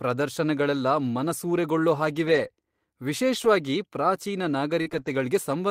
ಪ್ರದರ್ಶನಗಳೆಲ್ಲ ಮನಸೂರೆಗೊಳ್ಳೋ ಹಾಗಿವೆ! ವಿಶೇಷ್ವಾಗಿ ಪ್ರಾಚೀನ ನಾಗರಿಕತೆಗಳ್ಗೆ